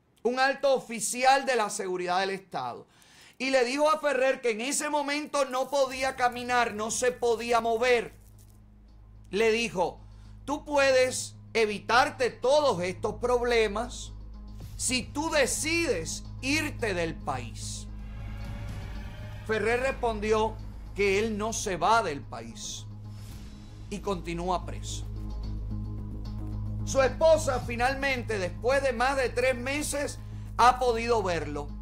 un alto oficial de la seguridad del Estado. Y le dijo a Ferrer que en ese momento no podía caminar, no se podía mover. Le dijo, tú puedes evitarte todos estos problemas si tú decides irte del país. Ferrer respondió, que él no se va del país y continúa preso. Su esposa finalmente, después de más de tres meses, ha podido verlo.